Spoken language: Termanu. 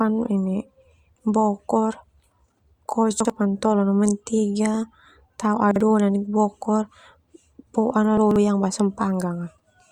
bokoe kocok mantolo no mentega poa lo loyang basa sona panggang.